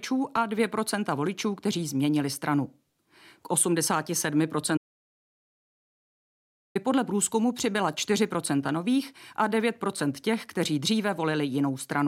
voličů a 2% voličů, kteří změnili stranu k 87% by podle průzkumu přibyla 4% nových a 9% těch, kteří dříve volili jinou stranu.